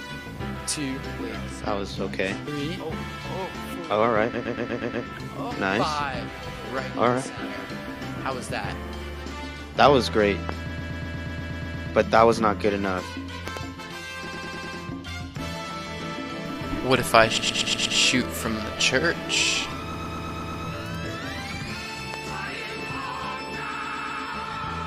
Two. Wait. That was okay. Three. Oh, oh, oh all right. Oh, nice. Five. Right. All right. Center. How was that? That was great, but that was not good enough. What if I shoot from the church?